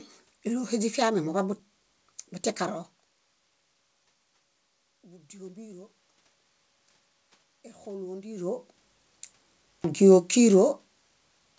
íloohe źifiami muḃabutieŋ, butiẽkaroo, búdio ómbiro, éxolu ónduro, kagio ókiro,